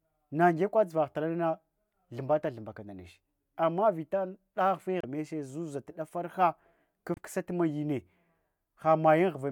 nagyakwa dzuvagh talanana thumba talhumbaka nda neche amma vita dafe meche zuzatu defurmgha kufkusa tumayinne hamayi unghuva